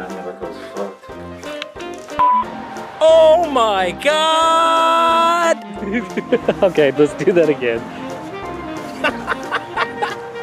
Oh my god! okay, let's do that again.